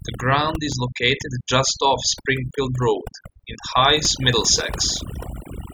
The ground is located just off Springfield Road in Hayes, Middlesex.